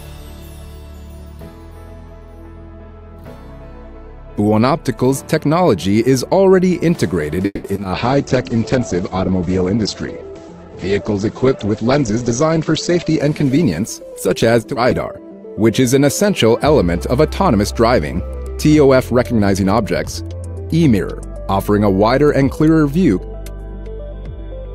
Boowon Optical's technology is already integrated in the high-tech intensive automobile industry. Vehicles equipped with lenses designed for safety and convenience, such as LiDAR, which is an essential element of autonomous driving, TOF recognizing objects, e-mirror, offering a wider and clearer view,